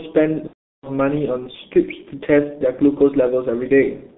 spend money on strips to test their glucose levels every day